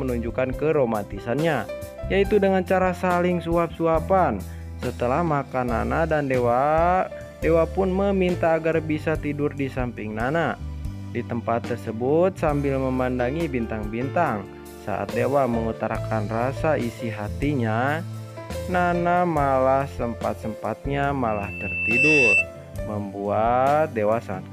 menunjukkan keromantisannya, yaitu dengan cara saling suap-suapan. Setelah makan Nana dan Dewa, Dewa pun meminta agar bisa tidur di samping Nana. Di tempat tersebut sambil memandangi bintang-bintang. Saat dewa mengutarakan rasa isi hatinya, Nana malah sempat-sempatnya malah tertidur, membuat dewa sangat